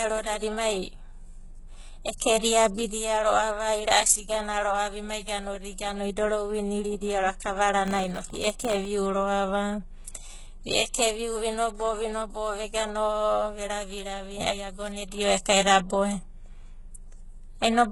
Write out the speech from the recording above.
dadai emai ekeda iabidia ro'ava ira'asi igana ro'ava idorauinidia ro'ava kavaranai inoku i eke viu ro'ava. Vi ekeviu vinabo'o, vinabo'o vegano veraviravi. Ai agona edio eka eda boe, ai